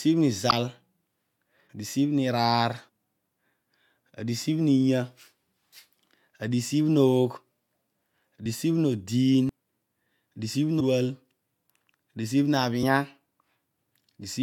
adisibh niizal adisibh niin adisibh iraar adisibh niinya adisibh noogh adisibh noodiin adisibh no dual adisibh nu abhenya adisibh